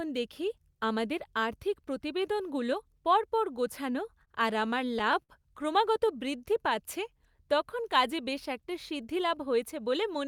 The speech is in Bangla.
দেখি আমাদের আর্থিক প্রতিবেদনগুলো পর পর গোছানো আর আমার লাভ ক্রমাগত বৃদ্ধি পাচ্ছে, তখন কাজে বেশ একটা সিদ্ধিলাভ হয়েছে বলে মনে